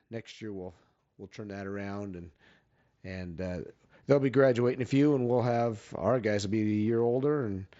next year we'll we'll turn that around and and uh, they'll be graduating a few, and we'll have our guys will be a year older, and